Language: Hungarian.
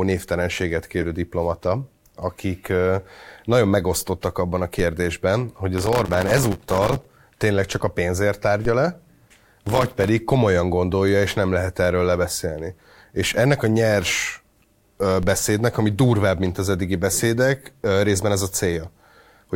névtelenséget kérő diplomata, akik nagyon megosztottak abban a kérdésben, hogy az Orbán ezúttal tényleg csak a pénzért tárgya le, vagy pedig komolyan gondolja, és nem lehet erről lebeszélni. És ennek a nyers beszédnek, ami durvább, mint az eddigi beszédek, részben ez a célja hogy